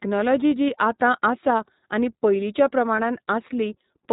technology जी आतां आसा आनी पयलींच्या प्रमाणान आसली,